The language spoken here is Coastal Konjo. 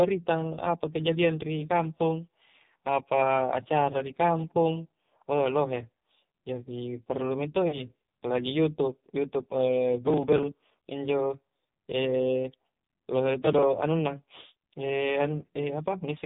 barita apa kejadiang ri kampong apa acara ri kampong beuh lohe jari parallu mento i apalagi yutub yutub gugel injo lohe todo anunna apa ngisseki